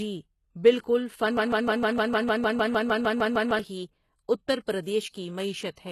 جی بالکل فن ہی اتر پردیش کی معیشت